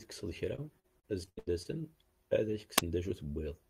tekseḍ kra, azekka ad d-asen ad ak-ksen d acu tewwiḍ.